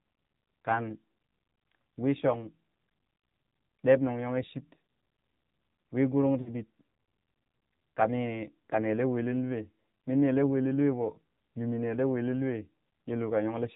kan wii shoong ɗem nuŋ yongheshit, wii gwurong bit kami ka nee lee weeleen lwe min neelee weeleen ɓoo yuu mi nelee weeleen lwe yee lul ka yong lee